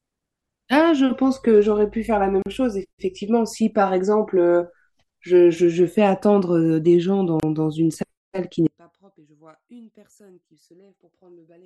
Ah, je pense que j'aurais pu faire la même chose, effectivement, si par exemple euh, je, je- je fais attendre euh, des gens dans, dans une salle qui n'est pas propre et je vois une personne qui se lève pour prendre le balai